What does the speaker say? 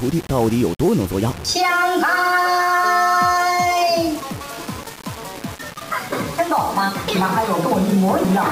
徒弟到底有多能作妖？香菜，真不好吗？哪还有跟我一模一样？